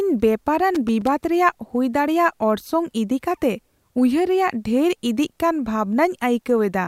ᱤᱧ ᱵᱮᱯᱟᱨᱟᱱ ᱵᱤᱵᱟᱹᱫᱽ ᱨᱮᱭᱟᱜ ᱦᱩᱭᱫᱟᱲᱮᱭᱟᱜ ᱚᱨᱥᱚᱝ ᱤᱫᱤ ᱠᱟᱛᱮ ᱩᱭᱦᱟᱹᱨ ᱨᱮᱭᱟᱜ ᱰᱷᱮᱨ ᱤᱫᱤᱜ ᱠᱟᱱ ᱵᱷᱟᱵᱽᱱᱟᱧ ᱟᱹᱭᱠᱟᱹᱣ ᱟᱠᱟᱫᱟ